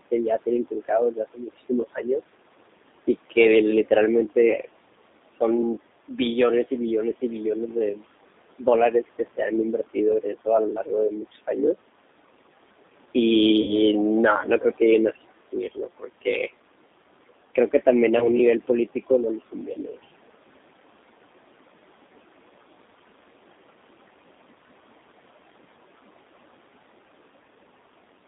ya tiene inculcado desde hace muchísimos años y que literalmente son billones y billones y billones de dólares que se han invertido en eso a lo largo de muchos años. Y no, no creo que lleguen a sustituirlo porque creo que también a un nivel político no les conviene.